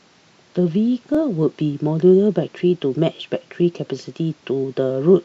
the vehicle will be modular battery to match battery capacity to the route